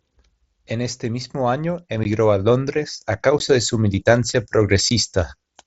En ese mismo año emigró a Londres a causa de su militancia progresista.